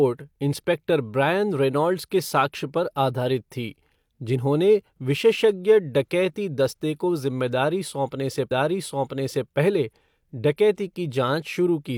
inspector Brian Reynolds के साक्ष्य पर आधारित थी, जिन्होंने विशेषज्ञ डकैती दस्ते को जिम्मेदारी सौंपने से पहले डकैती की जाँच शुरू की